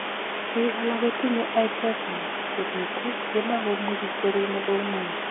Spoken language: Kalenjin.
Biik alak kotinye hyposmia, chebitu yemakomuchi serunek kong'uis